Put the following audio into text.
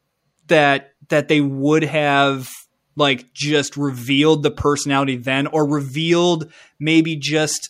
that that they would have like just revealed the personality then or revealed maybe just